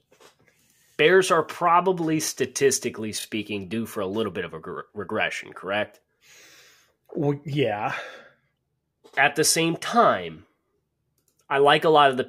Bears are probably statistically speaking due for a little bit of a gr- regression, correct? Well, yeah. At the same time, I like a lot of the